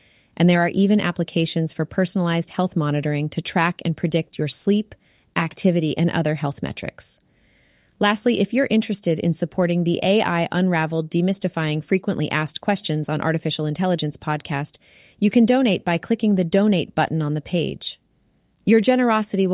And there are even applications for personalized health monitoring to track and predict your sleep, activity, and other health metrics. Lastly, if you're interested in supporting the AI Unraveled Demystifying Frequently Asked Questions on Artificial Intelligence podcast, you can donate by clicking the donate button on the page. Your generosity will